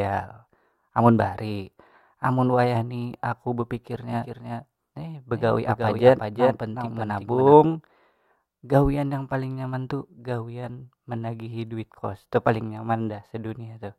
ideal, amun bahari, amun wayahni aku bapikirnya heh begawi apa ja nang penting menabung gawian yang paling nyaman tu gawian menagihi duit kos tu paling nyaman dah sedunia tu